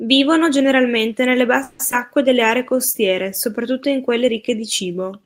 Vivono generalmente nelle basse acque delle aree costiere, soprattutto in quelle ricche di cibo.